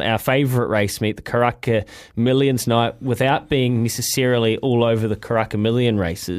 our favourite race meet, the Karaka Millions night, without being necessarily all over the Karaka Million races.